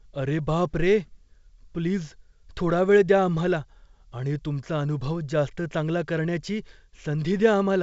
अरे बापरे... प्लीज थोडा वेळ द्या आम्हाला आणि तुमचा अनुभव जास्त चांगला करण्याची संधी द्या आम्हाला.